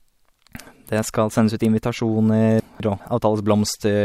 Det skal sendes ut invitasjoner og avtales blomster